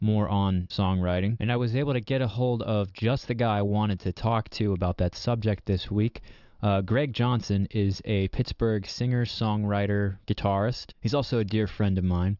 more on songwriting, and I was able to get a hold of just the guy I wanted to talk to about that subject this week. Uh, Greg Johnson is a Pittsburgh singer, songwriter, guitarist. He's also a dear friend of mine.